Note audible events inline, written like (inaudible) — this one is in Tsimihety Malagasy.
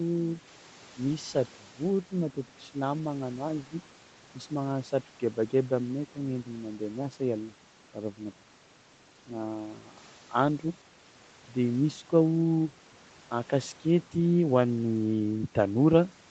misy satrobory matetiky silamo magnano azy, misy magnano satroka gebageba aminay akagny entigny mandeha miasa ial- iarovagna (hesitation) andro de misy koa o a kasikety ho an'ny tanora.